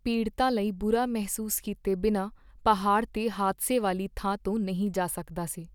ਪੀੜਤਾਂ ਲਈ ਬੁਰਾ ਮਹਿਸੂਸ ਕੀਤੇ ਬਿਨਾਂ ਪਹਾੜ 'ਤੇ ਹਾਦਸੇ ਵਾਲੀ ਥਾਂ ਤੋਂ ਨਹੀਂ ਜਾ ਸਕਦਾ ਸੀ।